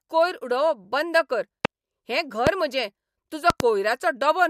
कोयर उडोवप बंद कर. हें घर म्हजें, तुजो कोयराचो डबो